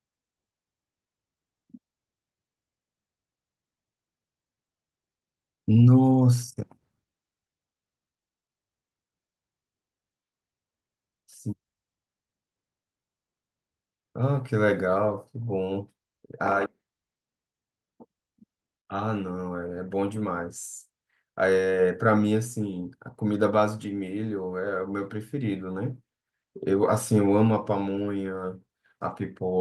Nossa, sim. Ah, que legal, que bom. ah ah, não, é, é bom demais. É, para mim, assim, a comida à base de milho é o meu preferido, né? Eu, assim, eu amo a pamonha, a